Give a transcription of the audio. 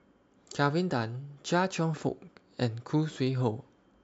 Kelvin Tan Chia Cheong Fook and Khoo Sui Hoe